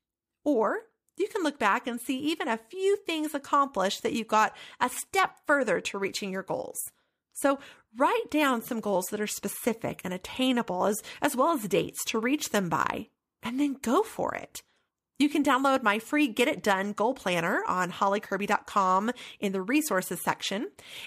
or you can look back and see even a few things accomplished that you got a step further to reaching your goals. So write down some goals that are specific and attainable as, as well as dates to reach them by, and then go for it. You can download my free Get It Done Goal Planner on hollykirby.com in the resources section,